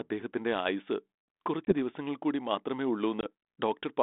അദ്ദേഹത്തിന്റെ ആയുസ്സ് കുറച്ച് ദിവസങ്ങൾ കൂടി മാത്രമേ ഉള്ളൂന്ന് ഡോക്ടർ